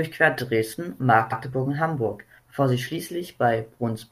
durchquert Dresden, Magdeburg und Hamburg, bevor sie schließlich bei Brunsbüttel